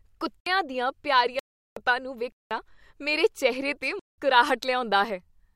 ਕੁੱਤਿਆਂ ਦੀਆਂ ਪਿਆਰੀਆਂ ਹਰਕਤਾਂ ਨੂੰ ਵੇਖਣਾ ਮੇਰੇ ਚਿਹਰੇ 'ਤੇ ਮੁਸਕਰਾਹਟ ਲਿਆਉਂਦਾ ਹੈ।